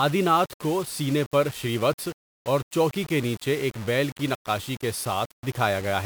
آدی ناتھ کو سینے پر شریوتس اور چوکی کے نیچے ایک بیل کی نقاشی کے ساتھ دکھایا گیا